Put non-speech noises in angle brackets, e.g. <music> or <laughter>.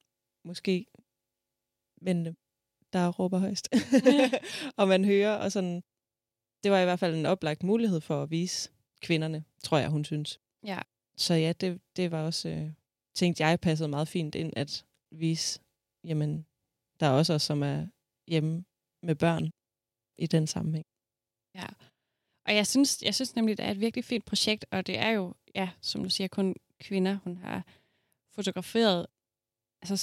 måske mændene, der råber højst. <laughs> og man hører, og sådan, det var i hvert fald en oplagt mulighed for at vise kvinderne, tror jeg, hun synes. Ja. Så ja, det, det var også, øh, tænkte jeg, passede meget fint ind at vise, jamen, der er også os, som er hjemme med børn i den sammenhæng. Ja, og jeg synes, jeg synes nemlig, det er et virkelig fint projekt, og det er jo, ja, som du siger, kun kvinder, hun har fotograferet. Altså,